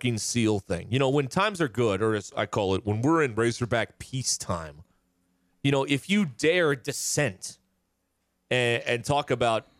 seal thing you know when times are good or as i call it when we're in razorback peacetime you know if you dare dissent and, and talk about